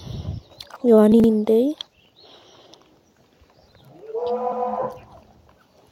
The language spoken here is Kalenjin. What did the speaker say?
yon kindei